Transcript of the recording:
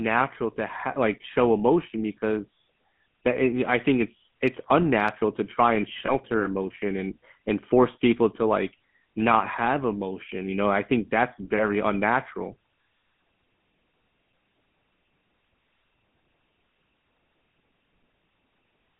unnatural to ha- like show emotion because that it, I think it's it's unnatural to try and shelter emotion and and force people to like not have emotion. You know, I think that's very unnatural.